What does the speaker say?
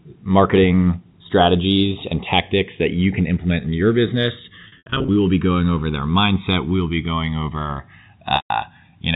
marketing strategies and tactics that you can implement in your business. Uh, we will be going over their mindset. We will be going over, uh, you